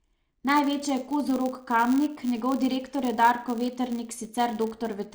Največje je Kozorog Kamnik, njegov direktor je Darko Veternik, sicer doktor